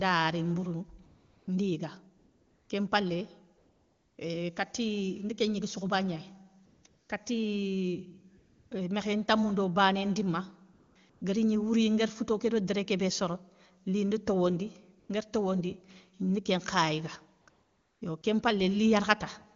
a ri mourou ŋa ndi yiga. Kén mpalé euuhh kati ndi kén gniga sokhoba gna ya, katii mékhé ntamou ndo bané ndima guéri gni wouri nguéri fouto kédo déré kébé soro, li nda towondi, nguéri towondi, ndi kén nkha yiga yo kén mpalé li yarkhata.